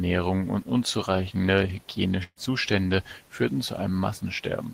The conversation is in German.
Ernährung und unzureichende hygienische Zustände führten zu einem Massensterben.